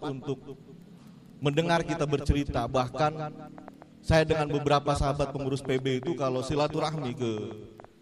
untuk mendengar kita bercerita bahkan saya dengan beberapa sahabat pengurus PB itu kalau silaturahmi ke